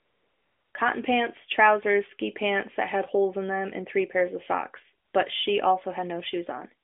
cotton pants, trousers, ski pants that had holes in them, and three pairs of socks, but she also had no shoes on.